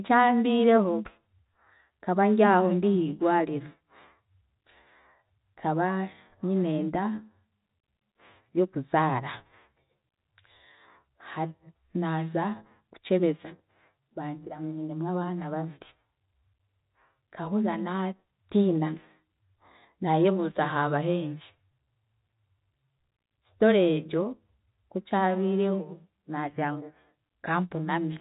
Ekyambiireho, nkaba ndyaho ndi higwariro, nkaba nyinenda y'okuzaara, ha- naaza kukyebeza bangira ngu nyinemu abaana bati, nkahurira naatiina, naayebuuza haabahenki. Story egyo ku kyabiireho, naagira ngu kampuname,